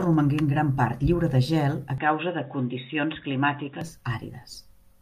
romangué en gran part lliure de gel a causa de condicions climàtiques àrides.